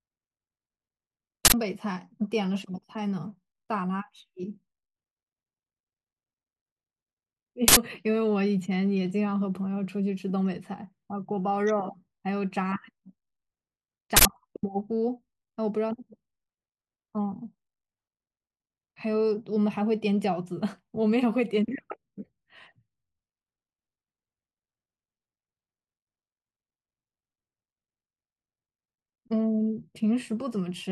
东北菜，你点了什么菜呢？大拉皮，因为因为我以前也经常和朋友出去吃东北菜，啊，锅包肉，还有炸炸，啊，我不知道，嗯。还有我们还会点饺子，我们也会点饺子嗯，平时不怎么吃